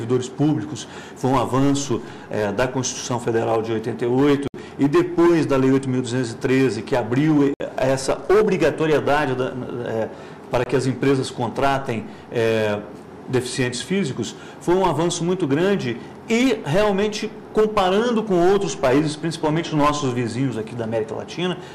servidores públicos, foi um avanço é, da Constituição Federal de 88 e depois da Lei 8.213, que abriu eh, essa obrigatoriedade da, é, para que as empresas contratem. É, deficientes físicos, foi um avanço muito grande e realmente comparando com outros países, principalmente nossos vizinhos aqui da América Latina,